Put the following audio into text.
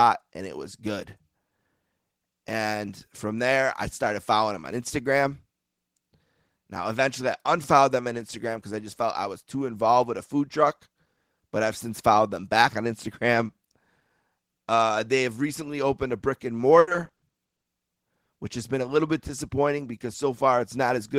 hot and it was good. And from there, I started following them on Instagram. Now, eventually, I unfollowed them on Instagram because I just felt I was too involved with a food truck. But I've since followed them back on Instagram. Uh, they have recently opened a brick and mortar which has been a little bit disappointing because so far it's not as good